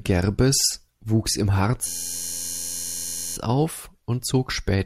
Müller-Gerbes wuchs im Harz auf und zog später